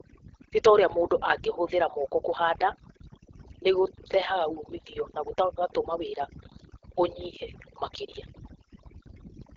Ti ta ũrĩa mũndũ angĩhũthĩra moko kũhanda. Ni kũrehaga umithio na gũgatũma wĩra ũnyihe makĩria.